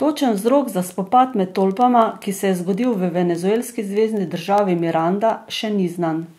Točen vzrok za spopad med tolpama, ki se je zgodil v venezuelski zvezni državi Miranda, še ni znan.